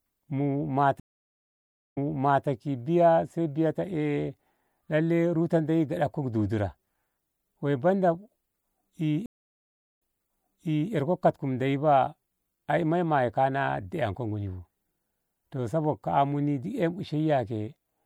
mu mata biya sai biya ta lallai ruta ndeyi gyadatko dudura wai banda yerko katku ndeyi bu ai mai maye kana dayanko nguni bu tos sabok ka. a muni duk ei mu ishe